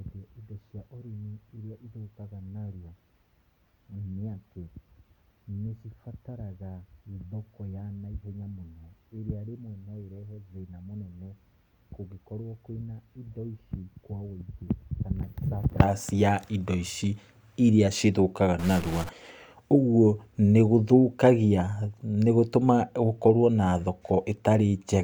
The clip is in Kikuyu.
indo cia ũrĩmi iria ithũkaga narua, nĩ atĩ, nĩ cibataraga thoko ya naihenya mũno. Ĩrĩa rĩmwe noĩrehe thĩna mũnene kũngĩkorwo kwĩna indo ici kwaũingĩ, na surplus ya indo ici iria cithũkaga narua. Ũguo nĩ gũthũkagia, nĩgũtaga gũkorwo na thoko ĩtarĩ